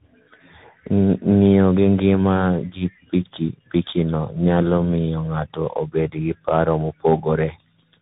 Ng'iyo gi ngima gi piki pikino nyalo miyo ng'ato obed gi paro mopogore.